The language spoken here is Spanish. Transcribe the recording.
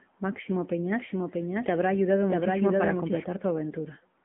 Máximo Peñas te habrá ayudado muchísimo para completar tu aventura.